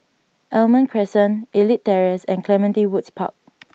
Almond Crescent Elite Terrace and Clementi Woods Park